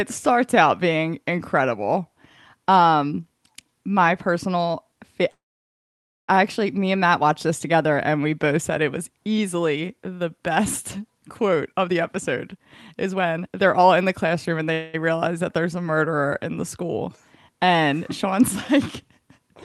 starts out being incredible. Um, my personal, fa- actually, me and Matt watched this together, and we both said it was easily the best quote of the episode. Is when they're all in the classroom and they realize that there's a murderer in the school, and Sean's like,